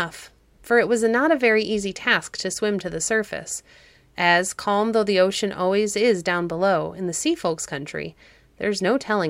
enough, for it was not a very easy task to swim to the surface, as, calm though the ocean always is down below in the sea folks' country, there's no telling